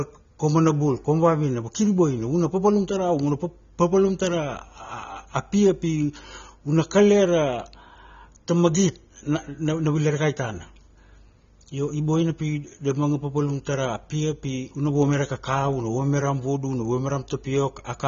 koum mana bul koum vavina ma kir i boina, una popolum tara ongo una popolum tara apia pi una kalia ra ta magit, na na vila rakai tana, io i boina pi da manga popolum tara pia pi una vuama ra kakau, una vuama ra am vudu, una vuama ra tapiok,